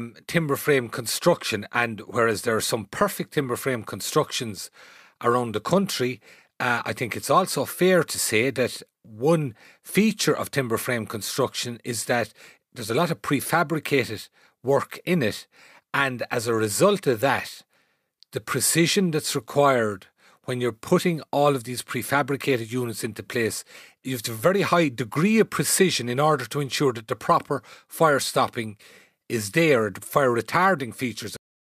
timber frame construction. And whereas there are some perfect timber frame constructions around the country, uh, I think it's also fair to say that one feature of timber frame construction is that there's a lot of prefabricated work in it. And as a result of that, the precision that's required when you're putting all of these prefabricated units into place, you have a very high degree of precision in order to ensure that the proper fire stopping is there, the fire retarding features